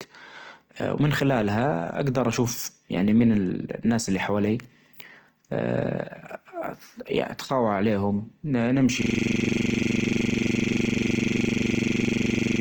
ومن خلالها اجدر اشوف يعني مين الناس اللي حوالي اتخاوى عليهم نمشي